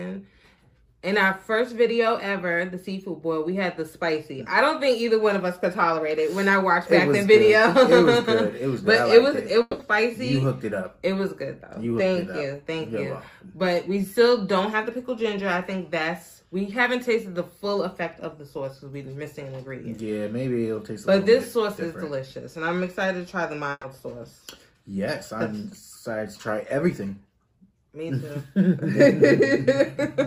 In our first video ever, the seafood boil, we had the spicy. I don't think either one of us could tolerate it when I watched back the video. It was good. It was good. but it was it. it. spicy. You hooked it up. It was good though. You Thank you. Thank You're you. Welcome. But we still don't have the pickled ginger. I think that's we haven't tasted the full effect of the sauce because we're missing an ingredient. Yeah, maybe it'll taste. But this sauce different. is delicious, and I'm excited to try the mild sauce. Yes, I'm excited to try everything. Me too.